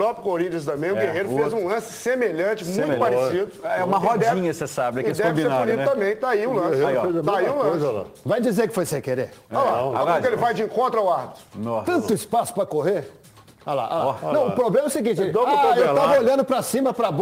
próprio Corinthians também, é, o Guerreiro, outro. fez um lance semelhante, muito parecido. É uma rodinha, você sabe, que eles combinaram, deve ser né? também, tá aí o lance. Aí, tá aí o lance. Coisa, vai dizer que foi sem querer? Olha lá, agora é que ele vai de encontro ao árbitro. Tanto espaço para correr. Olha lá, olha lá. Olha não, lá. o problema é o seguinte, eu, ah, eu tava olhando para cima para a